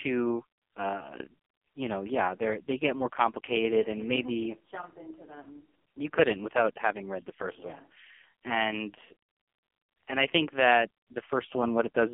two, uh, you know, yeah, they're they get more complicated and you maybe jump into them. You couldn't without having read the first yeah. one, and and I think that the first one, what it does